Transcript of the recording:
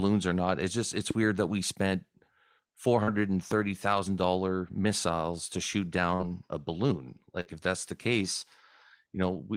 balloons or not. It's just it's weird that we spent four hundred and thirty thousand dollar missiles to shoot down a balloon. Like if that's the case, you know, we,